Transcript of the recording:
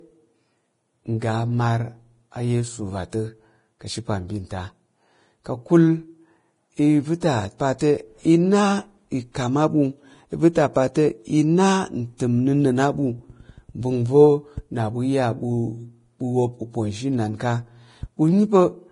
ngga mar ayesu va̱ta ka̱ she apambin ta̱ ka̱kul i va ta pa te i nal akum a ɓu iva̱ ta pa te inan təm á ɓu vəngva̱ na ɓu iya bu wop uponshin nan ka ayipa